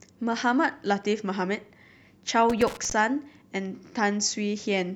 Mohamed Latiff Mohamed Chao Yoke San and Tan Swie Hian